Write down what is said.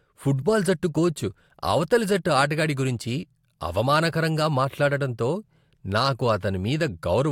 football జట్టు coach అవతలి జట్టు ఆటగాడి గురించి అవమానకరంగా మాట్లాడడంతో నాకు అతని మీద గౌరవం